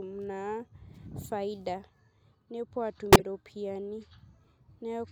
faida nepuobatim iropiyiani neaku